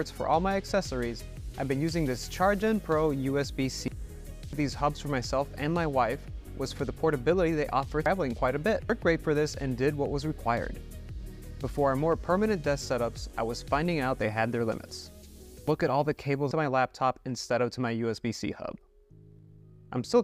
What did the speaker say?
for all my accessories, I've been using this ChargeN Pro USB-C these hubs for myself and my wife was for the portability they offered traveling quite a bit. worked great for this and did what was required. Before our more permanent desk setups, I was finding out they had their limits. look at all the cables to my laptop instead of to my USB-C hub. I'm still